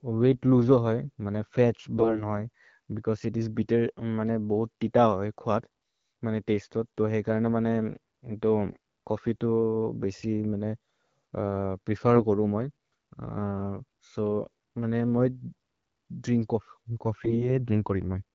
Weight loser होइ, मने fats burn होइ, बेचौसे इत् इस् बित्तेर्, मने बहुत् तित होइ खुअत्, मने तस्ते तो, तो है कर्नो मने तो चोफ्फी तो बेसि प्रेफेर् करु मोइ। सो मने मोइ द्रिन्क् चोफ्फी, चोफ्फी द्रिन्क् कर्दिम् मोइ।